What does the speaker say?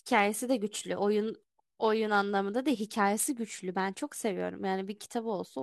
Hikayesi de güçlü. Oyun oyun anlamında da hikayesi güçlü. Ben çok seviyorum. Yani bir kitabı olsa